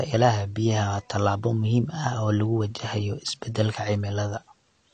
ilaha biyaha waa tallaabo muhiim ah oo lagu wajahayo isbedelka cimilada.